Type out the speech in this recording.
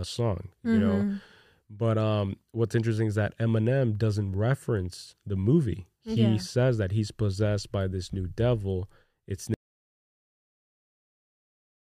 song you mm-hmm. know but um what's interesting is that eminem doesn't reference the movie he yeah. says that he's possessed by this new devil its so